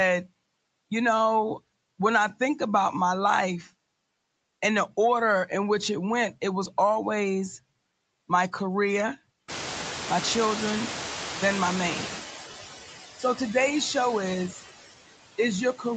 said, You know, when I think about my life and the order in which it went, it was always my career, my children, then my man. So today's show is Is your career